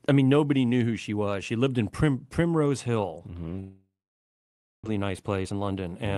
I mean, nobody knew who she was. She lived in Prim- Primrose Hill, mm-hmm. really nice place in London, and